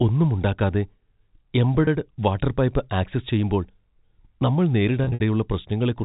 ഒന്നും ഉണ്ടാക്കാതെ embedded water pipe access ചെയ്യുമ്പോൾ നമ്മൾനേരിടാനിടയുള്ള പ്രശ്നങ്ങളെക്കുറിച്ച്